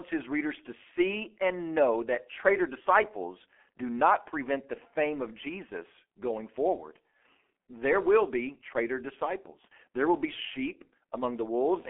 his readers to see and know that traitor disciples do not prevent the fame of Jesus going forward. There will be traitor disciples. There will be sheep among the wolves